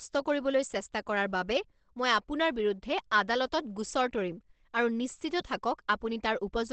নষ্ট কৰিবলৈ চেষ্টা কৰাৰ বাবে মই আপোনাৰ বিৰুদ্ধে আদালতত গোচৰ তৰিম আৰু নিশ্চিত থাকক আপুনি তাৰ